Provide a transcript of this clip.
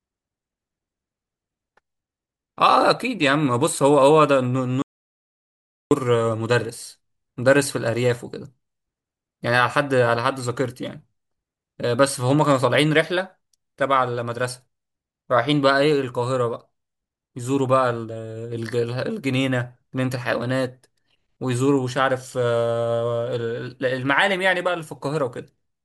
اه اكيد يا عم بص هو هو ده نو- نور دور آه، مدرس مدرس في الارياف وكده يعني على حد على حد ذاكرتي يعني آه، بس فهم كانوا طالعين رحلة تبع المدرسة رايحين بقى ايه القاهرة بقى يزوروا بقى ال- الج- الجنينة جنينة الحيوانات ويزوروا مش عارف آه، ال- ال- المعالم يعني بقى اللي في القاهرة وكده